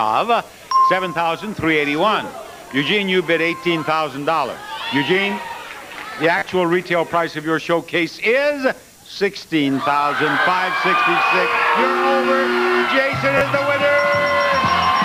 of $7,381. Eugene, you bid $18,000. Eugene, the actual retail price of your showcase is $16,566. You're over. Jason is the winner.